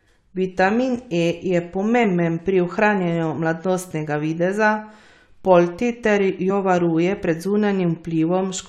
Vitamin E je pomemben pri ohranjanju mladostnega videza polti ter jo varuje pred zunanjim vplivom